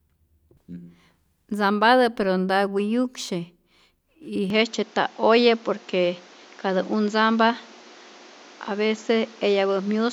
ntzampatä pero nta wiyuksye y jejtzye nta oye por que ka tä untzampa avece eyapä